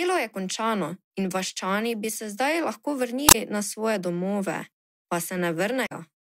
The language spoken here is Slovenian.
Delo je končano in vaščani bi se zdaj lahko vrnili na svoje domove, pa se ne vrnejo.